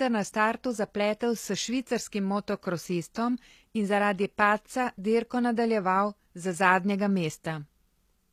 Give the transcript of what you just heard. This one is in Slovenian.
na startu zapletel s švicarskim motokrosistom in zaradi padca dirko nadaljeval z zadnjega mesta.